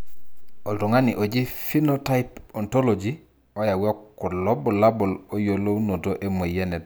oltungani oji Phenotype Ontology oyawua kulo bulabula oyiolunoto emoyian e